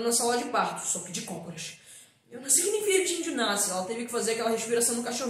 na sala de parto, só que de cócoras. Eu nasci que nem filho de índio nasce, ela teve que fazer aquela respiração no